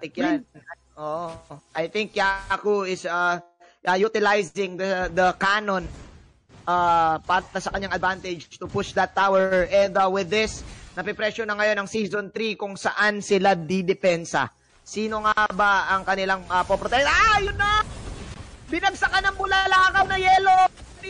yan. Oo. Oh. I think Yaku is uh, uh, utilizing the the cannon uh, para sa kanyang advantage to push that tower. And uh, with this, napipresyo na ngayon ang Season 3 kung saan sila didepensa. Sino nga ba ang kanilang uh, poprotect? Ah, yun na! Binagsakan ng bulalakaw na yellow!